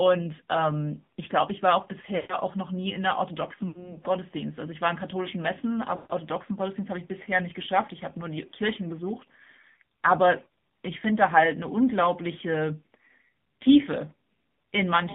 Und ähm, ich glaube, ich war auch bisher auch noch nie in einer orthodoxen Gottesdienst. Also ich war in katholischen Messen, aber orthodoxen Gottesdienst habe ich bisher nicht geschafft. Ich habe nur die Kirchen besucht. Aber ich finde da halt eine unglaubliche Tiefe in manchen